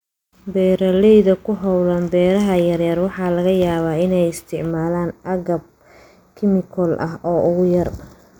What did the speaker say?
Beeralayda ku hawlan beeraha yar yar waxa laga yaabaa inay isticmaalaan agab kiimiko ah oo ugu yar.